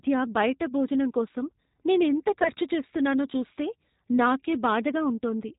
బయిట భోజనం కోసం నేను ఎంత ఖర్చు చేస్తున్నానో చూస్తే నాకే బాధగా ఉంటోంది.